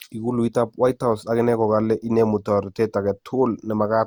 Ikuluit ab White House akine kokale inemu toretetage tugul nemagat.